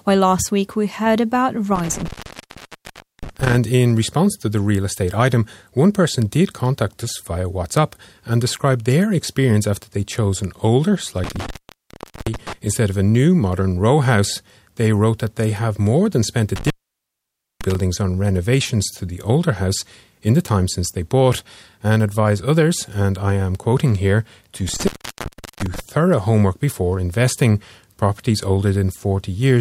while last week we heard about And in response to the real estate item, one person did contact us via WhatsApp and described their experience after they chose an older, slightly instead of a new modern row house. They wrote that they have more than spent the buildings on renovations to the older house in the time since they bought and advise others, and I am quoting here, to thorough homework before investing. Properties older than 40 years